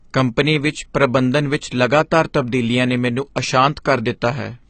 Company ਵਿੱਚ ਪ੍ਰਬੰਧਨ ਵਿੱਚ ਲਗਾਤਾਰ ਤਬਦੀਲੀਆਂ ਨੇ ਮੈਨੂੰ ਅਸ਼ਾਂਤ ਕਰ ਦਿੱਤਾ ਹੈ।